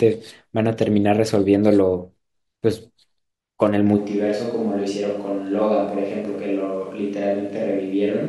van a terminar resolviéndolo, pues, con el multiverso como lo hicieron con Logan, por ejemplo, que lo literalmente revivieron.